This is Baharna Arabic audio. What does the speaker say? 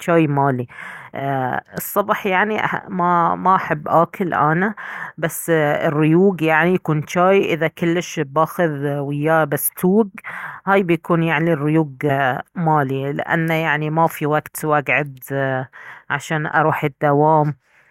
الجاي مالي ايه الصبح يعني ما ما احب اكل انا بس ايه الريوق يعني يكون جاي اذا كلش باخذ وياه بستوق هاي بيكون يعني الريوق مالي لأنه يعني مافي وقت واقعد عشان اروح الدوام